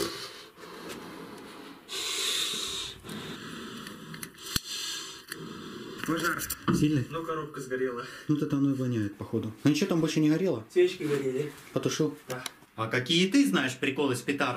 Пожар. Сильный? Ну, коробка сгорела. Ну, тогда оно и воняет, походу. Ну, ничего там больше не горело? Свечки горели. Потушил? Да. А какие ты знаешь приколы с петардами?